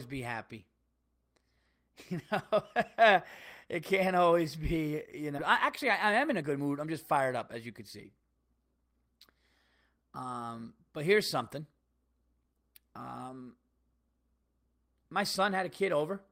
be happy. You know, it can't always be you know I, actually, I, I am in a good mood. I'm just fired up, as you can see. Um, but here's something. Um, my son had a kid over,